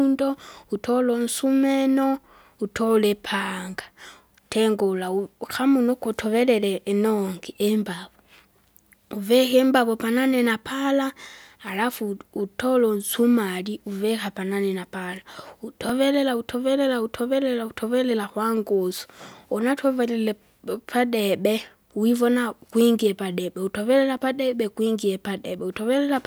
utola unsumeno, utola ipanga. Utengula, u- ukamine ukutoverela inongi imbavu, uvika imbavu panane napala, alafu uto- utola unsumari, uvika panani napala, utoverela utoverela utoverela utoverela kwangusu. Unatoverile bu- padebe, vivona ukwingie padebe utoverela pabebe kwingie badebe utoverela